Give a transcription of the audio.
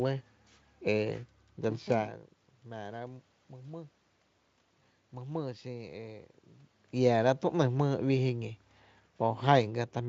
uɇɇ e dseli xa e jmⱥⱥrá’ my jmýy, my jmýy xin e iäärá’ tü, ‘ny jmýy uíi jiñi o e jan gá, ta jmí